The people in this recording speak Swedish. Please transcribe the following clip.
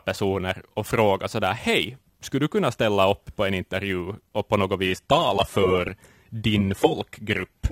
personer och fråga sådär, hej, skulle du kunna ställa upp på en intervju och på något vis tala för din folkgrupp